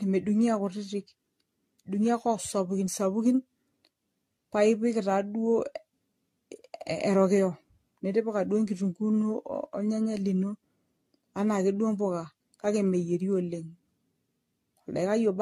medung'i akutitik edung'i ake asapukisapukin paipik taaduo erokiyo nitipika duo enkitunguu ino olnyanyae lino anaa ake duo impuka kake meyieri oleng oldaikai obo